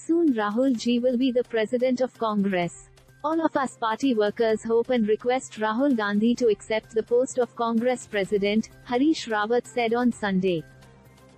Soon Rahul ji will be the president of Congress. All of us party workers hope and request Rahul Gandhi to accept the post of Congress president, Harish Rawat said on Sunday.